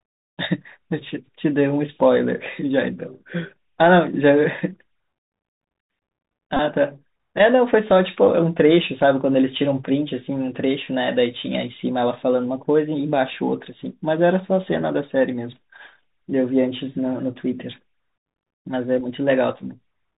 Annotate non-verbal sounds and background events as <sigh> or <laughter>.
<laughs> Eu te, te dei um spoiler <laughs> já então. Ah, não, já. Ah, tá. É, não, foi só tipo um trecho, sabe? Quando eles tiram um print, assim, um trecho, né? Daí tinha em cima ela falando uma coisa e embaixo outra, assim. Mas era só a cena da série mesmo. Eu vi antes no, no Twitter. Mas é muito legal também.